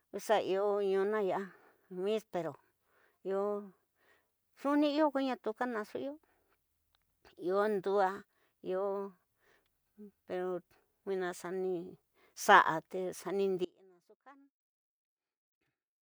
xa ñnuña ñyaa mispero, iyo soni iyo ko ññtu ka ñnxu iyo, iyo ndu'a, iyo nwina xa ni xa'a xa nindi'i